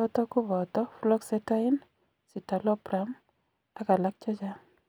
Chotok kobata fluoxetine ,citalopram ak alak chechang